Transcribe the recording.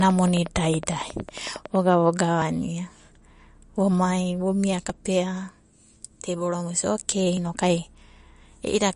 ena monida da idai voga vogavania vomai vomia kapea teiboronai vosia okei inokai i'ida